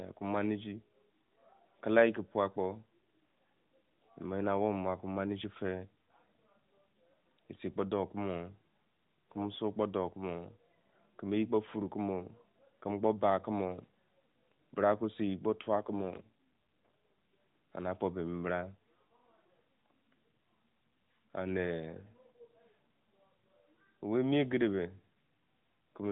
ke an-go managi keli angu kpo managi fai mu sou kpo do kumo, kemeye kpo fura kumor, keme kpo ba kumor bra ke sei ke fua kumor ene akpa bah mi bra, owei mein gefe ibah, kumu